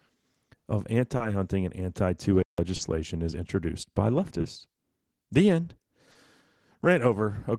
of anti hunting and anti 2A legislation is introduced by leftists. The end. Rant over.